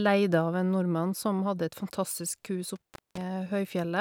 Leide av en nordmann som hadde et fantastisk hus høyfjellet.